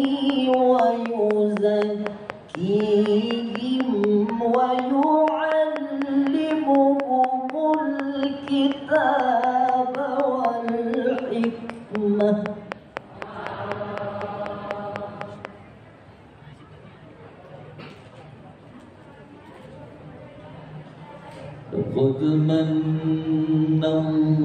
الحكمة لقد من